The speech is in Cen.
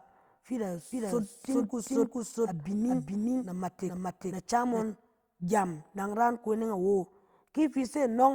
fi da sot yin kusot abining na matek na acam ngɔn gyem dan ra yin kuweneng awo. Ki fi se nɔng,